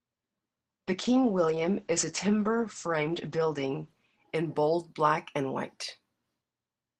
The King William is a timber-framed building in bold black and white.